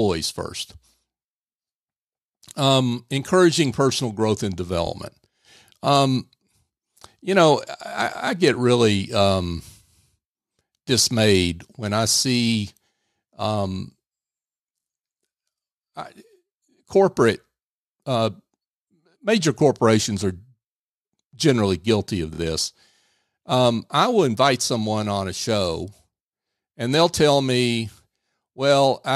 employees first. Um, encouraging personal growth and development. Um, you know, I, I get really um, dismayed when I see um, I, corporate uh, major corporations are generally guilty of this. Um, I will invite someone on a show and they'll tell me, well, I,